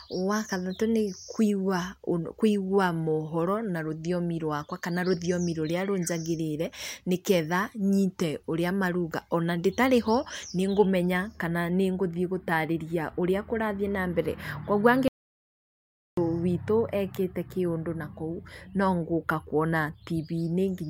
Wa kathatũ, nĩ kuigua mohoro na rũthiomi rwakwa kana rũthiomi rũrĩa rũnjagaĩrĩire nĩ ketha nyite ũrĩa maruga. Ona ndĩtarĩ ho nĩ ngũmenya kana nĩ ngũthiĩ gũtarĩrĩa ũrĩa kũrathi na mbere. Koguo angĩkorwo witũ ekĩte kĩundũ nakũu, no ngũka kuona tibi-inĩ nginya